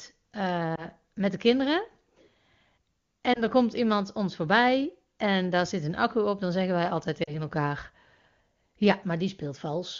met de kinderen. En er komt iemand ons voorbij en daar zit een accu op, dan zeggen wij altijd tegen elkaar: Ja, maar die speelt vals.